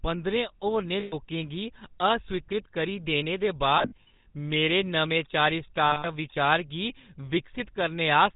पंदरें होरनें लोकें गी अस्वीकृत करी दित्ते दे बाद मेरे नमेंचारी स्टार्टअप बिचार गी विकसत करने